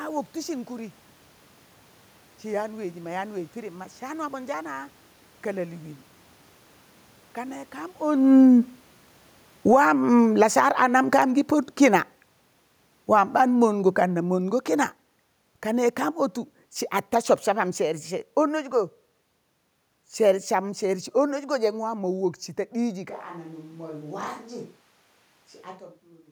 wọktọsịn kụdị, sị yaan wẹẹzị ma yaan wẹẹz pịdịm ma saan wamanjaana ka lalịịwịn, ka nẹg kam ọn waam lasaar anam kaan gị pod kịna wam ɓaan mọm gọ kan mọnd gọ kịna ka nẹg kam ọtụ sị ad ta sọp sabam sẹẹrsị ọnagọ sẹẹr sam sẹẹrsị anasgọ, zẹ a wam mọ wọksị ta kaba ɗịịjị ka ana nụm mọl waanzị, sị atọn ɗọọnị